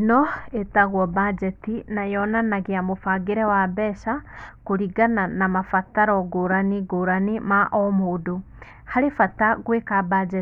Ĩno ĩtagwo mbanjeti, na yonanagia mũbangĩre wa mbeca, kũringana na mabataro ngũrani ngũrani, ma o mũndũ. Harĩ bata gwĩka mbanjeti